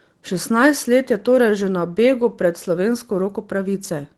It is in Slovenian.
Šestnajst let je torej že na begu pred slovensko roko pravice.